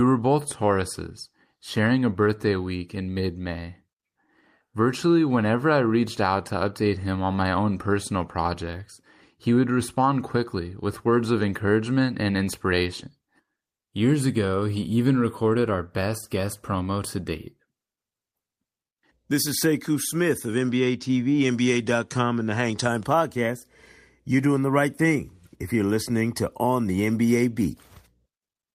were both Tauruses, sharing a birthday week in mid May. Virtually whenever I reached out to update him on my own personal projects, he would respond quickly with words of encouragement and inspiration. Years ago, he even recorded our best guest promo to date. This is Sekou Smith of NBA TV, NBA.com, and the Hangtime Podcast. You're doing the right thing if you're listening to On the NBA Beat.